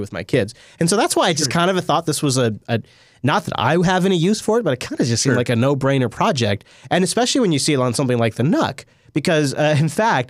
with my kids. And so that's why I just kind of thought this was a, a not that I have any use for it, but it kind of just seemed like a no-brainer project. And especially when you see it on something like the NUC, because uh, in fact,